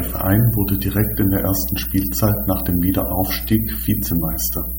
Verein wurde direkt in der ersten Spielzeit nach dem Wiederaufstieg Vizemeister.